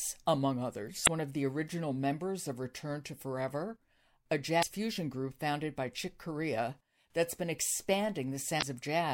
among others. one of the original members of Return to Forever, a jazz fusion group founded by Chick Corea that's been expanding the sounds of jazz